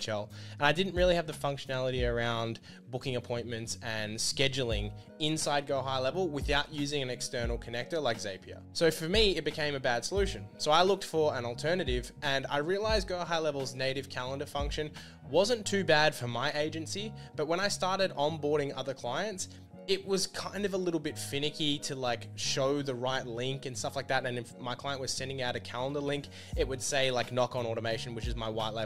GHL and I didn't really have the functionality around booking appointments and scheduling inside Go High Level without using an external connector like Zapier. So for me, it became a bad solution. So I looked for an alternative and I realized Go High Level's native calendar function wasn't too bad for my agency, but when I started onboarding other clients, it was kind of a little bit finicky to like show the right link and stuff like that. And if my client was sending out a calendar link, it would say like knock on automation, which is my white label